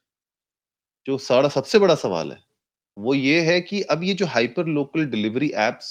जो सारा सबसे बड़ा सवाल है वो ये है कि अब ये जो हाइपर लोकल डिलीवरी एप्स